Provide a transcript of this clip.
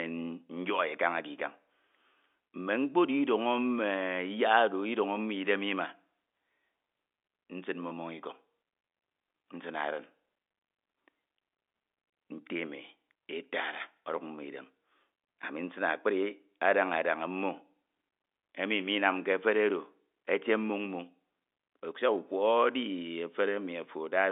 nyọke kaña ke ikan, mme mkpo oro idọñọ mme iyak oro idọñọ mme idem ima, nsin mmọñ mmoñ ikọñ, nsin ariñ ntem, etara aeyck mmo idem. Ami nsin akpri adaña adaña mmoñ emi minamke efere oro etie mmoñ mmoñ, siak ukwọhọ edi efere emi ofo adade